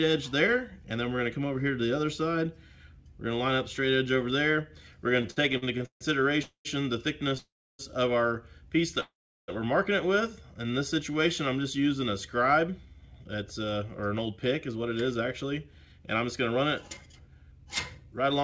edge there and then we're going to come over here to the other side. We're going to line up straight edge over there. We're going to take into consideration the thickness of our piece that we're marking it with. In this situation, I'm just using a scribe. That's uh, or an old pick is what it is actually. And I'm just going to run it right along